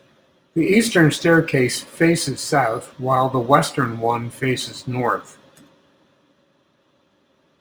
The eastern staircase faces south while the western one faces north.